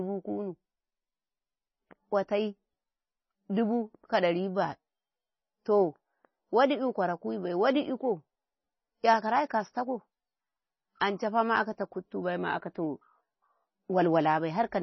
dubu kunu kwatai dubu ka ɗari baɗu toh waɗi 'yu kwarakuibai waɗi iko 'yakarayi kastako ancafa ma'akata kuttu baya ma akatoh walwabai harka